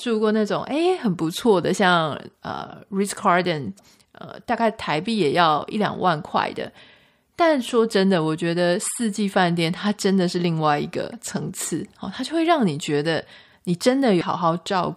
住过那种哎很不错的，像呃 r i c h garden 呃大概台币也要一两万块的。但说真的，我觉得四季饭店它真的是另外一个层次哦，它就会让你觉得你真的有好好照